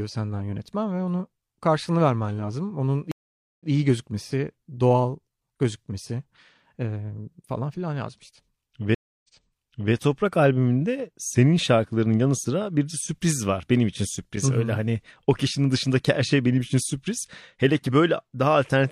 senden yönetmen ve onu karşılığını vermen lazım. Onun iyi gözükmesi, doğal gözükmesi e, falan filan yazmıştım. Ve Toprak albümünde senin şarkılarının yanı sıra bir de sürpriz var. Benim için sürpriz. Hı-hı. Öyle hani o kişinin dışındaki her şey benim için sürpriz. Hele ki böyle daha alternatif